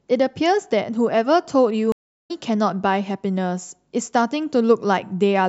it appears that whoever told you cannot buy happiness is starting to look like they are